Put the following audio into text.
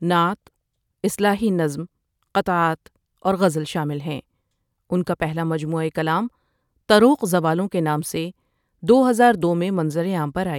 نعت، اصلاحی نظم، قطعات، اور عزل شامل ہیںّ، ان کا پہلا مجموعہ کلام تروق زوالوں کے نام سے دو ہزار دو میں منظر عام پر آئ